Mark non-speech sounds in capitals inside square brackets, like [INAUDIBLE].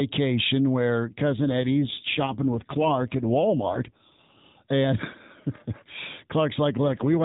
vacation, where Cousin Eddie's shopping with Clark at Walmart. And. [LAUGHS] Clark's like, look, we want